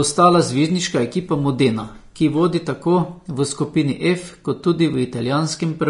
stala zvezdniška ekipa Modena, ki vodi tako v skupini F kot tudi v italijanskem